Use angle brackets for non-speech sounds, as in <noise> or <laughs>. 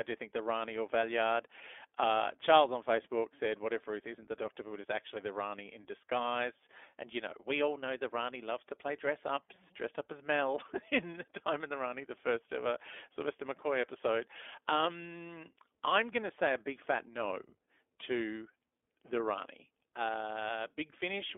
do think the Rani or Valeyard. Uh, Charles on Facebook said, What if Ruth isn't the doctor, but is actually the Rani in disguise? And, you know, we all know the Rani loves to play dress ups, dressed up as Mel <laughs> in Time and the Rani, the first ever <laughs> Sylvester McCoy episode. Um, I'm going to say a big fat no to the Rani. Uh, Big Finish